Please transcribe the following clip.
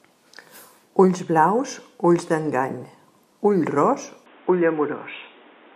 Ulls blaus, ulls d'engany; ull ros, ull amorós.